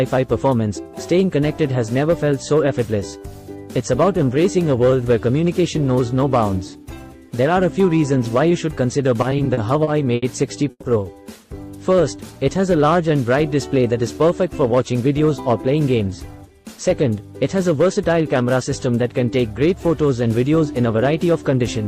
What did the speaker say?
Wi-Fi performance, staying connected has never felt so effortless. It's about embracing a world where communication knows no bounds. There are a few reasons why you should consider buying the Huawei Mate 60 Pro. First, it has a large and bright display that is perfect for watching videos or playing games. Second, it has a versatile camera system that can take great photos and videos in a variety of conditions.